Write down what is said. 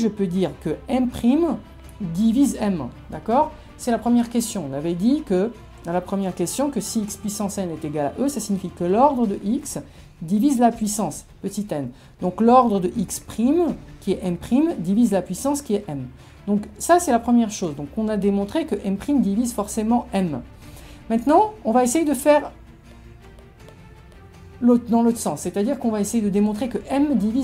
je peux dire que m' divise m, d'accord C'est la première question. On avait dit que dans la première question que si x puissance n est égal à e, ça signifie que l'ordre de x divise la puissance, petit n. Donc l'ordre de x', prime, qui est m', prime, divise la puissance qui est m. Donc ça, c'est la première chose. Donc on a démontré que m' prime divise forcément m. Maintenant, on va essayer de faire dans l'autre sens, c'est-à-dire qu'on va essayer de démontrer que m divise